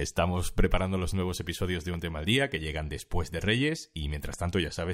estamos preparando los nuevos episodios de Un tema al día que llegan después de Reyes y mientras tanto ya sabes